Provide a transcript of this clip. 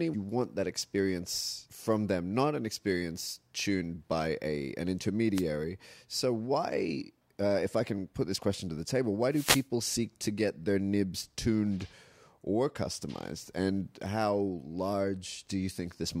you want that experience from them, not an experience tuned by a an intermediary. So why? Uh, if I can put this question to the table, why do people seek to get their nibs tuned or customized? And how large do you think this